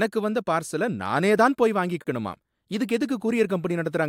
எனக்கு வந்த பார்சல நானே தான் போய் வாங்கிக்கணுமாம், இதுக்கு எதுக்கு கூரியர் கம்பெனி நடத்துறாங்க!